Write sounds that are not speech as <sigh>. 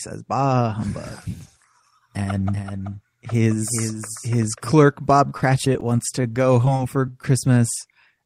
says, bah, humbug. <laughs> and his his clerk Bob Cratchit wants to go home for Christmas